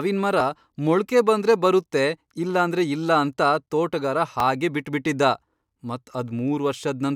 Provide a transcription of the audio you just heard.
ಮಾವಿನ್ ಮರ ಮೊಳ್ಕೆ ಬಂದ್ರೆ ಬರುತ್ತೆ ಇಲ್ಲಾಂದ್ರೆ ಇಲ್ಲ ಅಂತ ತೋಟಗಾರ ಹಾಗೆ ಬಿಟ್ ಬಿಟ್ಟಿದ್ದ, ಮತ್ ಅದ್ ಮೂರು ವರ್ಷದ್